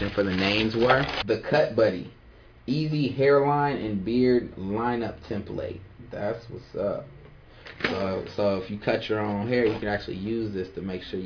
for the names were. The Cut Buddy. Easy hairline and beard lineup template. That's what's up. So, so if you cut your own hair, you can actually use this to make sure